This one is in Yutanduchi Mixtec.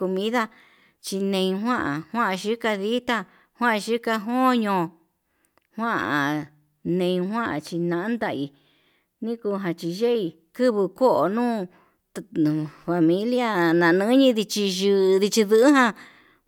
comida chinei njuan njuan xhika ndita, njuan xhika koño njuan ni njuan chinanda hí nikuján chiye'í kubuu ko'o nun tunuu familia nanuyi ndichi yuu chinduján